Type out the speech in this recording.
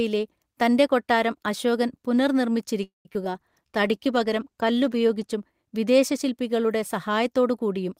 തൻ്റെ കൊട്ടാരം അശോകൻ പുനർനിർമ്മിച്ചിരിക്കുക, തടിക്കുപകരം കല്ലുപയോഗിച്ചും, വിദേശശില്പികളുടെ സഹായത്തോടുകൂടിയും